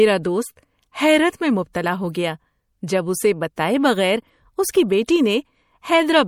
میرا دوست حیرت میں مبتلاء ہو گیا جب اسے بتائے بغیر اس کی بیٹی نے حیدرآباد